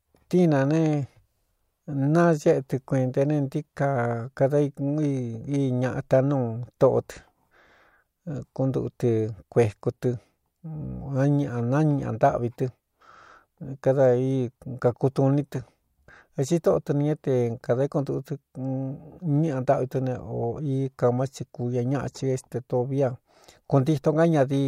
tíin nā ne nañéꞌe tɨ kuenta e ne ntíka kada íkun í ñaꞌa ta núu tóꞌo tɨ kúntuꞌutɨ kueku tɨ án ñaꞌa nañi ñꞌa ntáꞌvi tɨ kada í kakutuiní tɨ etsi tóꞌo tɨ nī é te kadāíkuntuꞌu ɨ ñíꞌa ntáꞌvi tɨ ne ō i kāmá ti ku ña ñaꞌa chin este to via kuuntito ngá ñadii